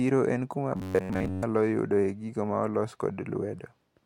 Chiro en kumaber mainyalo yudoe gigo maolos kod lwedo.